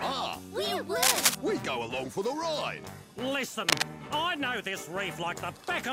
Jamar. We're worms. We go along for the ride. Listen, I know this reef like the back of